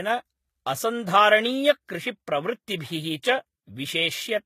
असंधारणीयकृषिप्रवृत्तिभिः च विशेष्यते।